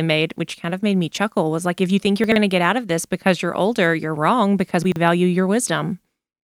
made, which kind of made me chuckle, was like, "If you think you're going to get out of this because you're older, you're wrong because we value your wisdom."